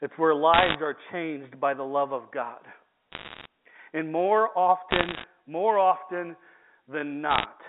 It's where lives are changed by the love of God. And more often more often than not,